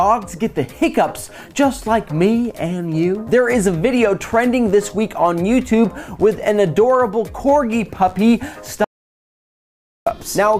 dogs get the hiccups just like me and you? There is a video trending this week on YouTube with an adorable corgi puppy stuck hiccups. Now,